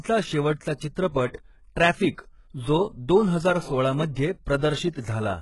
त्याचा शेवटचा चित्रपट 'ट्रॅफिक', जो दोन हजार सोळा मध्ये प्रदर्शित झाला.